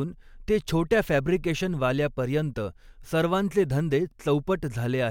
ते छोट्या फॅब्रिकेशनवाल्यापर्यंत सर्वांचे धंदे चौपट झाले